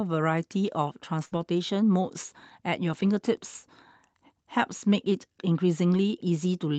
variety of transportation modes at your fingertips helps make it increasingly easy to